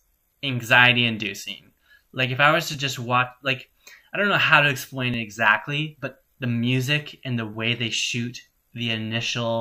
anxiety inducing. Like if I was to just watch, like I don't know how to explain it exactly, but the music and the way they shoot the initial